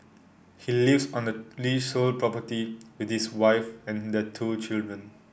he lives on the leasehold property with his wife and their two children